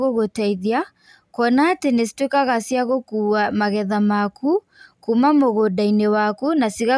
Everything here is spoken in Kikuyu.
ciagũgũteithia, kuona atĩ nĩ cituĩkaga ciagũkua magetha maku kuma mũgũnda-inĩ waku na